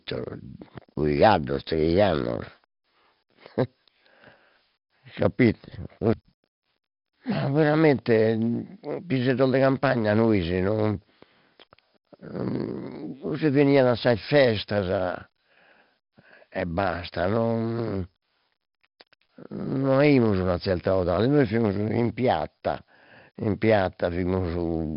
doigh'addos, treigh'annos e capito. Ma veramente piseddos de campagna nois no cussos benian a sas festas, e basta no aimus una zelta 'odale nois fimus in piatta in piatta fimus